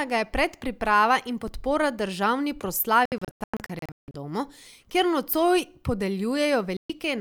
ga je predpriprava in podpora državni proslavi v Cankarjevem domu, kjer nocoj podeljujejo velike